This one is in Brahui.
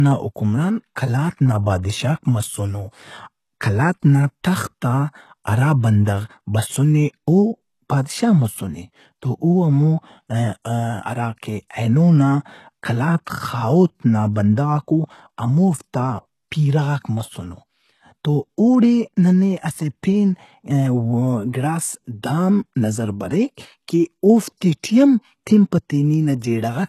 نا حکمران قلات نا بادشاہک مسنو۔ قلات نا تخت آ ہرا بندغ بسنے او بادشاہ مسنے۔ تو او ہمو ا-ا- ہراکہ اینو نا قلات خاہوت نا بندغاک او، ہموفتا پیرہ غاک مسنو۔ تو اوڑے ننے اسہ پین گڑاس دام نظر بریک کہ کہ اوفتے ٹی ہم تین پتینی نا جھیڑہ غاک